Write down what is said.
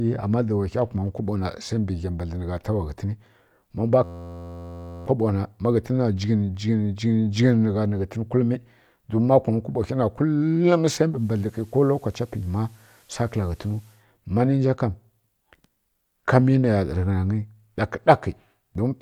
ama da wakha kumanǝ kaɓo na sai mbǝ gha mbadli nǝgha tla ghǝntǝni ma mbwa kaɓo na ma ghǝntǝna jǝghǝn jǝghǝn jǝghǝn jǝghǝn nǝ gha nǝ ghǝntǝn kulumi don ma kumanǝ kaɓo khi klha na kulum sai mbǝ gha mbadlǝ nǝgha nǝ ghǝntǝni ma ninja kam ka mi nai ya ɗa rǝ ghǝna ngyi ɗakɗaki do